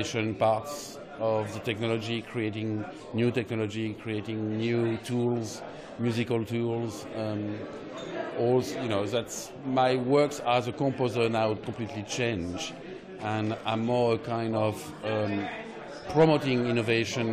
innovation parts of the technology, creating new technology, creating new tools, musical tools. Um, all you know, that's my works as a composer now completely change, and I'm more a kind of um, promoting innovation